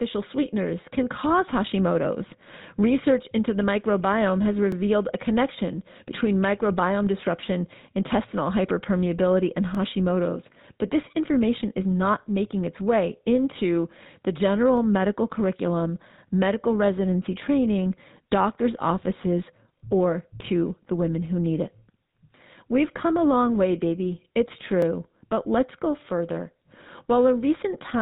sweeteners, can cause Hashimoto's. Research into the microbiome has revealed a connection between microbiome disruption, intestinal hyperpermeability, and Hashimoto's. But this information is not making its way into the general medical curriculum, medical residency training, doctors' offices, or to the women who need it. We've come a long way, baby. It's true. But let's go further. While a recent Time